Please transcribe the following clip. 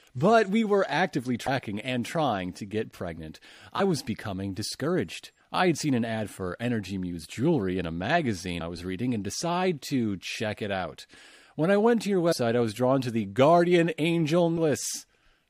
but we were actively tracking and trying to get pregnant. I was becoming discouraged. I had seen an ad for Energy Muse jewelry in a magazine I was reading and decided to check it out. When I went to your website, I was drawn to the Guardian Angel necklace.